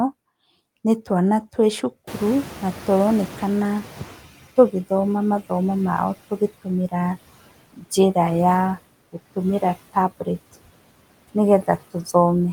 nĩ twana twĩ cukuru na tũronekana tũgĩthoma mathomo mao tũgĩtũmĩra njĩra ya gũtũmĩra tablet nĩgetha tũthome.